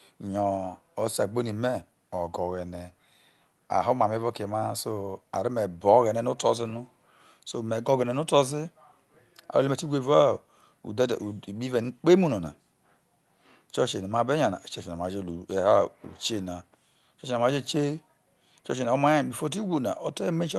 yo osegboni me ogrghene a ho ome ame evao oke emaha me so a eha ome bowo oghene ho oto zeno some go oghene no ze u ru re oni me teti who rvao ikpe ive no ikpemo no na ma joru ehaa ukie na ichoche na ajo kie ichochee na rra nya before ote ti whu noa te make sure